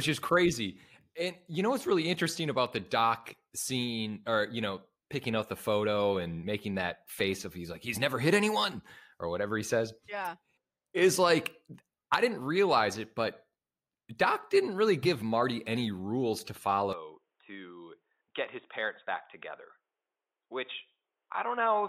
is crazy. And you know what's really interesting about the doc scene, or you know, picking out the photo and making that face of he's like he's never hit anyone or whatever he says. Yeah, is like I didn't realize it, but Doc didn't really give Marty any rules to follow to get his parents back together, which I don't know